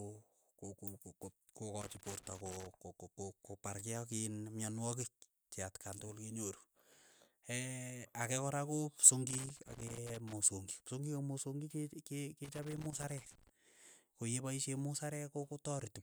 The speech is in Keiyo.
ko- ko- ko- kot- ko- kokachi porto ko- ko- koparkei ak iin myonwogik che atkan tokol kinyoru, ake kora ko kipsyongik ak mosongik, kipsyongik ak mosongik ke- ke- kechape musarek, koyepaishe musarek ko- ko tareti